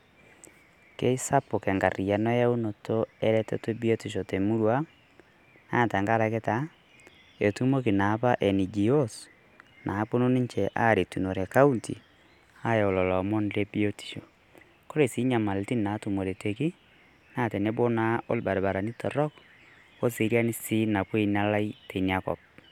Keisapuk enkarriano eyaunoto ereteto e bitisho te murrua ang', naa tang'araki taa etumooki naa apaa NGO's naponu ninchee aretunore kaunti ayau lolo omoon le biotisho. Kore sii inyamalitin natumoreki naa teneboo naa o lbarabarani torrok oserian sii naipoo naalai tenia nkop.